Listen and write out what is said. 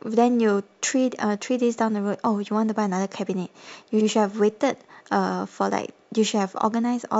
then you three uh three days down the road oh would you want to buy another cabinet you should have waited uh for like you should have organised all